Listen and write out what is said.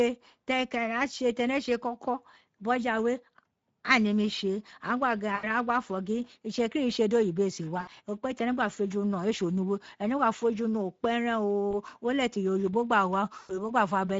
tse te kẹrẹn ghan tse koko buja we aghan ėé nemi tse a gba gin. A gba gin itsekiri tse di oyibo éé si wa, o kpe tẹnẹ gba fun eju no éé tse onuwe, ẹnẹ gba fun eju nọ o kpe rẹn o, re lẹghẹ ta oyibo gba wa oyibo gba fa bẹnẹ,